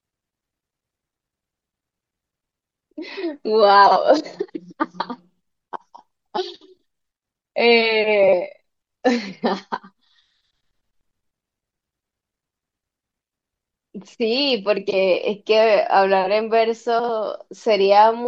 Wow. Eh, sí, porque es que hablar en verso sería